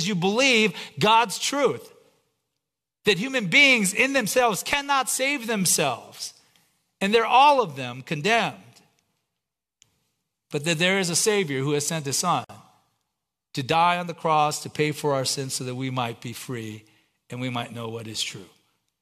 you believe God's truth. That human beings in themselves cannot save themselves, and they're all of them condemned. But that there is a Savior who has sent His Son to die on the cross to pay for our sins so that we might be free and we might know what is true